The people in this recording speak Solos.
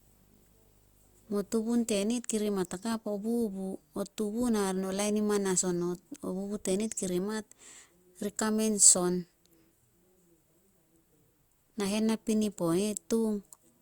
mo tubun tenit kiri mat hakap, o bubu. O tubun hare no lain i manas o not. O bubu tenit kiri mat, ri kamei son. Nahen na pinipo eh, Tung